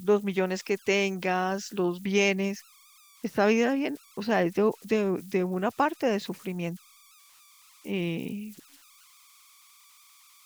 los millones que tengas, los bienes, esta vida bien, o sea, es de, de- de una parte de sufrimiento. Y